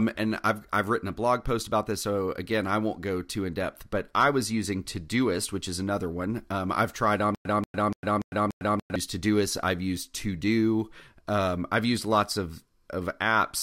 and I've I've written a blog post about this, so again, I won't go too in depth. But I was using Todoist, which is another one. Um, I've tried used Todoist, I've used To Do, um, I've used lots of of apps